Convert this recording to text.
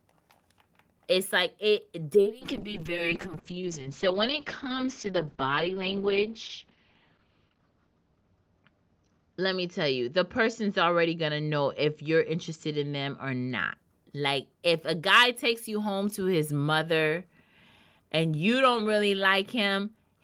it's like it dating can be very confusing. So when it comes to the body language, let me tell you, the person's already going to know if you're interested in them or not. Like if a guy takes you home to his mother and you don't really like him,